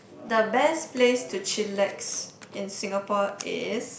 the best place to chillax in Singapore is